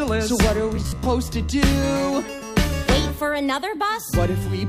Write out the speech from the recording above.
So what are we supposed to do? Wait for another bus? What if we